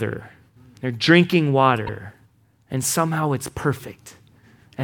other. They're drinking water, and somehow it's perfect and